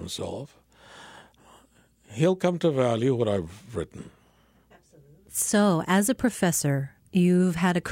himself, he'll come to value what I've written. Absolutely. So, as a professor, You've had a